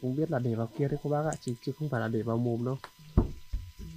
cũng biết là để vào kia đấy cô bác ạ chứ, chứ không phải là để vào mồm đâu